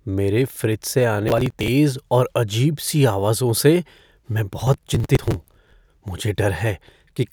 मेरे फ़्रिज से आने वाली तेज़ और अजीब सी आवाज़ों से मैं बहुत चिंतित हूँ। मुझे डर है कि